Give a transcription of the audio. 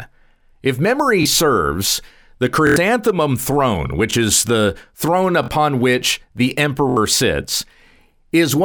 If memory serves, the chrysanthemum throne, which is the throne upon which the emperor sits, is one